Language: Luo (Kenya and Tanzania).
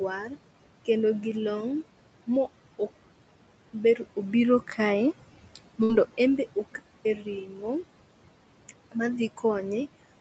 kendo gi long' mokado maber obiro kae mondo en be okawe ring'o madhi konye